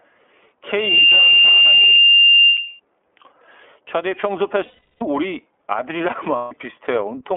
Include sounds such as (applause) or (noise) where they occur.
K234 하나님. 좌대 평소 패션을 우리 아들이랑 (laughs) 많이 비슷해요. 온통